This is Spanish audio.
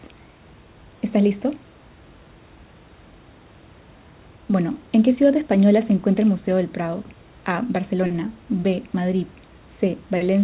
¿Estás listo? Bueno, ¿en qué ciudad española se encuentra el Museo del Prado? A. Barcelona. B. Madrid. C. Valencia